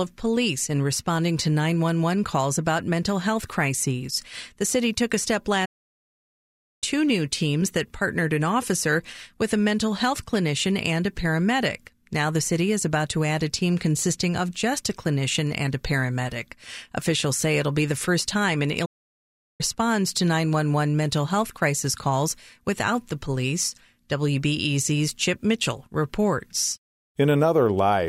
of police in responding to 911 calls about mental health crises. The city took a step last two new teams that partnered an officer with a mental health clinician and a paramedic. Now the city is about to add a team consisting of just a clinician and a paramedic. Officials say it'll be the first time an Illinois responds to 911 mental health crisis calls without the police. WBEZ's Chip Mitchell reports. In another life,